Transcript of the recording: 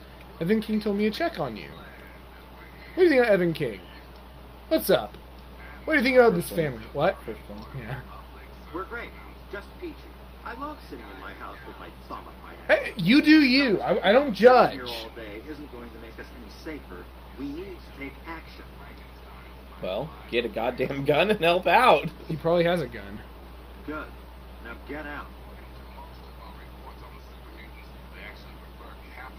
Evan King told me to check on you. What do you think of Evan King? What's up? What do you think about this family? What? Yeah. We're great. Just peachy. I love sitting in my house with my thumb up my ass. Hey, you do you. I, I don't judge. Here all day isn't going to make us any safer. We need to take action. Well, get a goddamn gun and help out. He probably has a gun. Good. Now get out.